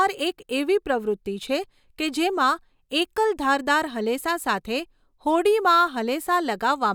એક એવી પ્રવૃત્તિ છે કે જેમાં એકલ ધારદાર હલેસા સાથે હોડીમાં હલેસા લગાવવામાં